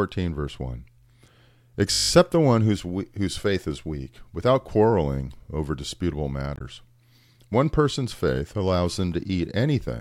fourteen, verse one. Except the one whose whose faith is weak, without quarreling over disputable matters. One person's faith allows them to eat anything